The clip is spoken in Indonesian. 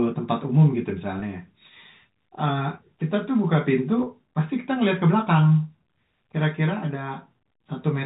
tempat umum gitu misalnya. ya. eh, kita tuh buka pintu, pasti kita ngeliat ke belakang. Kira-kira ada satu